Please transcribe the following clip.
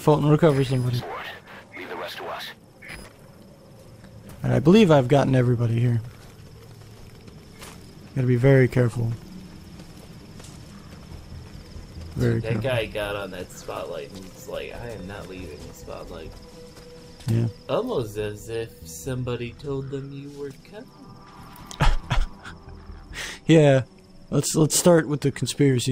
Fulton recover somebody. board. Leave the rest to us. And I believe I've gotten everybody here. Gotta be very careful. Very that careful. guy got on that spotlight and was like, I am not leaving the spotlight. Yeah. Almost as if somebody told them you were coming. Yeah, let's let's start with the conspiracy